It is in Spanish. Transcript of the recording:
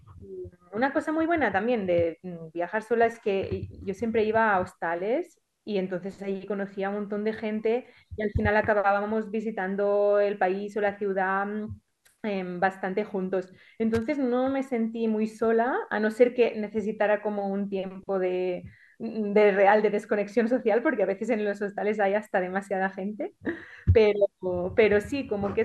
Una cosa muy buena también de mm, viajar sola es que yo siempre iba a hostales y entonces ahí conocía a un montón de gente y al final acabábamos visitando el país o la ciudad mm, em, bastante juntos. Entonces no me sentí muy sola, a no ser que necesitara como un tiempo de, mm, de real de desconexión social, porque a veces en los hostales hay hasta demasiada gente. Pero, pero sí, como que